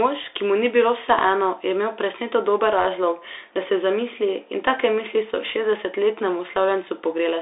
Mož, ki mu ni bilo vseeno, je imel presneto dober razlog, da se zamisli, in take misli so šestdesetletnemu slavljencu pogrele